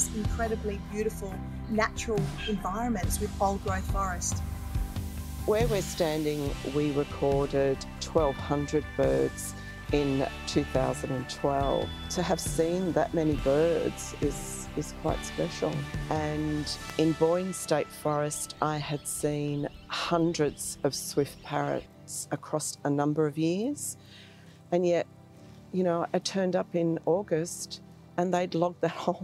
incredibly beautiful natural environments with old growth forest. Where we're standing, we recorded 1,200 birds in 2012. To have seen that many birds is, is quite special. And in Boyne State Forest, I had seen hundreds of swift parrots across a number of years. And yet, you know, I turned up in August and they'd logged that whole